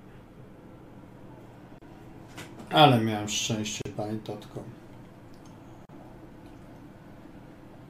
Ale miałem szczęście, pani Totko.